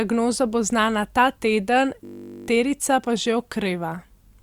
diagnoza bo znana ta teden, deseterica pa že okreva.